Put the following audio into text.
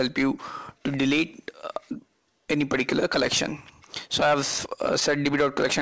help you to delete uh, any particular collection. So I have uh, set